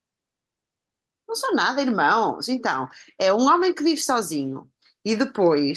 Não são nada, irmãos. Então, é um homem que vive sozinho e depois